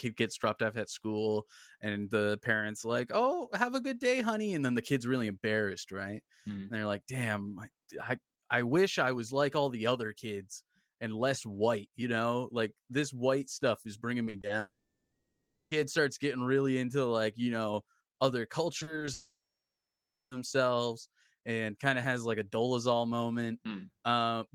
kid gets dropped off at school, and the parents like, "Oh, have a good day, honey," and then the kid's really embarrassed, right? Mm. And they're like, "Damn, I, I I wish I was like all the other kids." and less white, you know? Like this white stuff is bringing me down. kid starts getting really into like, you know, other cultures themselves and kind of has like a Dolezal moment. Mm. Uh,